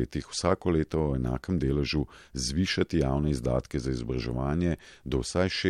letih, vsako leto v enakem deležu, zvišati javne izdatke za izobraževanje do vsaj